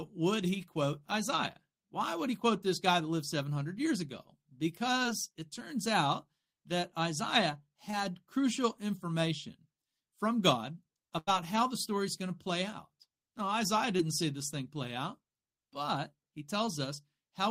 would he quote Isaiah? Why would he quote this guy that lived 700 years ago? Because it turns out that Isaiah had crucial information from God about how the story is going to play out. Now, Isaiah didn't see this thing play out, but he tells us how